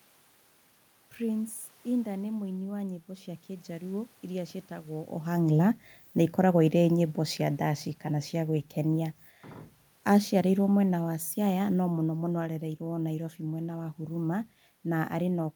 Prince Indah nĩ mũini wa nyĩmbo cia kĩnjaruo iria ciĩtagwo Ohangla na ikoragwo irĩ nyĩmbo cia ndaci kana cia gwĩkenia aciariirwo mwena wa Siaya no mũno mũno arereirwo Nairobi mwena wa Huruma na arĩ na